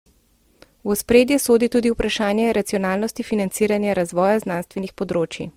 V ospredje sodi tudi vprašanje racionalnosti financiranja razvoja znanstvenih področij.